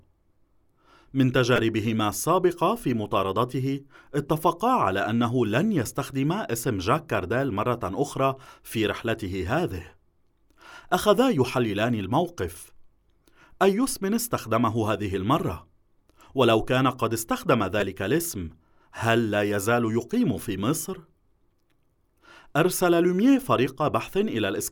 من تجاربهما السابقة في مطاردته اتفقا على أنه لن يستخدم اسم جاك كارديل مرة أخرى في رحلته هذه أخذا يحللان الموقف أي اسم استخدمه هذه المرة؟ ولو كان قد استخدم ذلك الاسم هل لا يزال يقيم في مصر؟ أرسل لوميه فريق بحث إلى